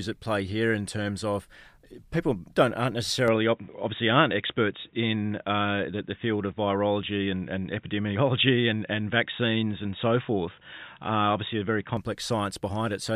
at play here in terms of people don't aren't necessarily obviously aren't experts in uh, the, the, field of virology and, and epidemiology and, and, vaccines and so forth. Uh, obviously, a very complex science behind it. So